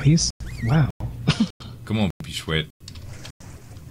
he's wow. Come on, Pishwit.